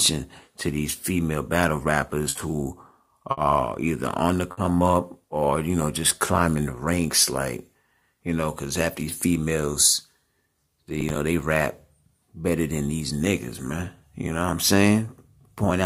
to these female battle rappers who are either on the come up or, you know, just climbing the ranks like, you know, because half these females, they, you know, they rap better than these niggas, man. You know what I'm saying? Point